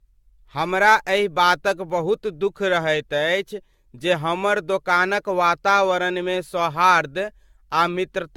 हमरा एहि बातक बहुत दुख रहैत अछि जे हमर दोकानक वातावरणमे सौहार्द आ मित्रताक